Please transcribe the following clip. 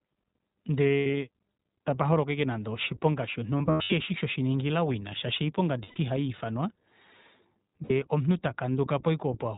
ndee tapaholoka shiponga shihefi shoshiningile wina, shaashi oiponga ndishi iha yiifanwa, ndee omunhu takandukapo ashike oopo